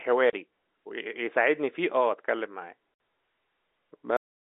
حواري ويساعدني فيه اه اتكلم معاه بس